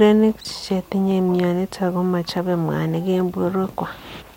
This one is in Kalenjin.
Murenik cheyinye mionitok komachopei mwanik eng porwek kwai